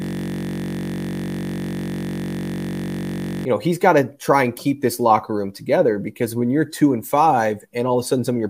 they you know, he's got to try and keep this locker room together because when you're two and five and all of a sudden some of your